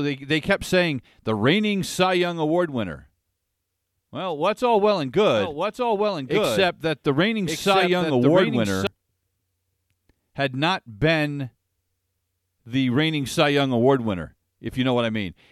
they, they kept saying the reigning Cy Young Award winner. Well, what's all well and good, except that the reigning Cy Young Award winner had not been the reigning Cy Young Award winner, if you know what I mean.